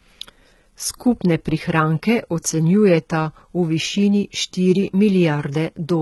Skupne prihranke ocenjujeta v višini štiri milijarde